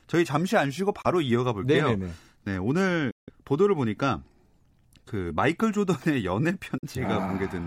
저희 잠시 안 쉬고 바로 이어가 볼게요. 네네네. 네, 오늘 보도를 보니까 그 마이클 조던의 연애 편지가 아. 공개됐는데